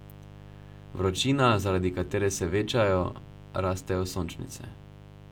Vročina, zaradi katere se večajo, rastejo sončnice.